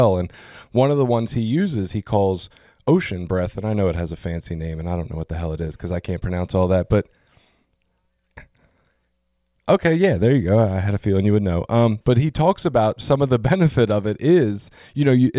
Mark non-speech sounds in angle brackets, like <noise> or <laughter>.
well. And one of the ones he uses, he calls ocean breath. And I know it has a fancy name and I don't know what the hell it is because I can't pronounce all that. But Okay, yeah, there you go. I had a feeling you would know. Um, but he talks about some of the <laughs> benefit of it is, you know, you,